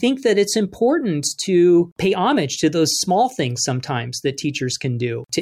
think that it's important to pay homage to those small things sometimes that teachers can do to